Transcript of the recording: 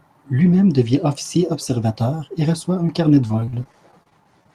Lui-même devient officier observateur et reçoit un carnet de vol.